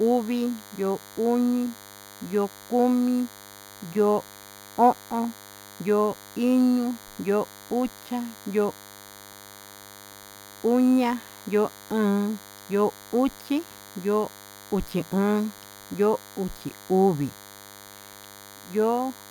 uvi, yo uñi, yo komi, yo o'on, yo iño, yo ucha, yo'o uña, yo óón, yo uxi, yo uxi oon, yo uxi uvi, yo